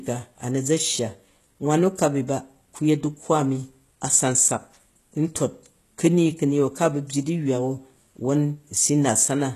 ka a nuʒa shya wem nu ka, ba ku yet dukkwa ami a san sak n tot ku ni ka ni wo, ku a bu byyi dyywelo won us nat san na